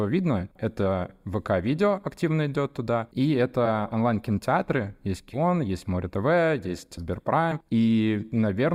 видно, это ВК-видео активно идет туда, и это онлайн-кинотеатры. Есть Кион, есть Море ТВ, есть Сберпрайм. И, наверное,